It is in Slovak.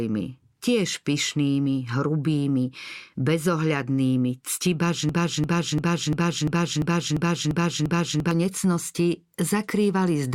tiež pyšnými, hrubými, bezohľadnými, ctibažnými necnosti zakrývali